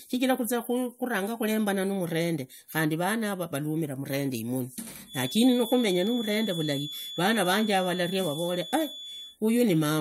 khurembana namurende khari vanawa vavuminya murende imoni lakini nukhumenya namunde vulai vana vangwe yava vamaavavose ai huyu ni mami